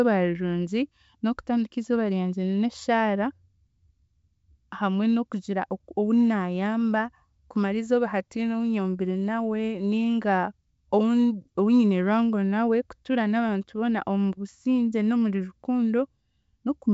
rirungi, n'okutandika izooba ryangye n'eshaara, hamwe n'okugira oku- ou naayamba, kumara izooba hatiine ou nyombire nawe, ninga ou- ounyine rwango nawe, kutuura n'abantu boona omu busingye n'omuri rukundo, n'okumara